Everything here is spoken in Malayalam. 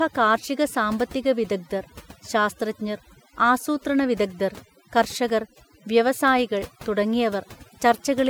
കാർഷിക സാമ്പത്തികവിദഗ്ധർ, ശാസ്ത്രജ്ഞർ, ആസൂത്രണവിദഗധർ, കർഷകർ, വ്യവസായികൾ തുടങ്ങിയവർ ചർച്ചകളിൽ